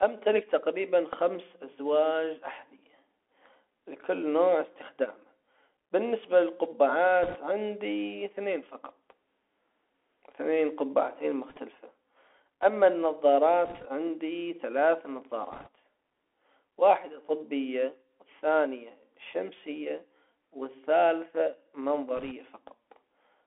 امتلك تقريبا خمس ازواج احذية لكل نوع استخدامه بالنسبة للقبعات عندي اثنين فقط اثنين قبعتين مختلفة اما النظارات عندي ثلاث نظارات واحد طبية والثانية شمسية والثالثة منظرية فقط